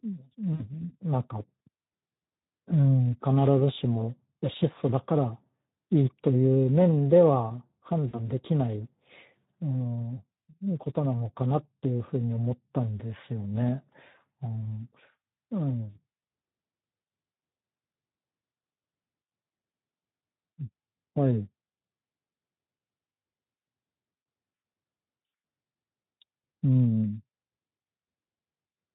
うん、なんか、うん、必ずしも、いや、質素だからいいという面では判できない、うん、ことなのかなっていうふうに思ったんですよね。うん、うはい、うん、